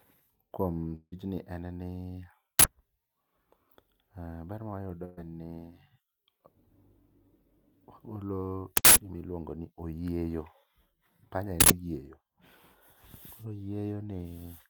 kuom tijni en ni, ber ma wayudo en ni wagolo gimiluongo ni oyieyo, panya en oyieyo. Koro oyieyo ni